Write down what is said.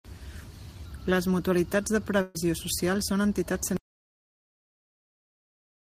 Les mutualitats de previsió social són entitats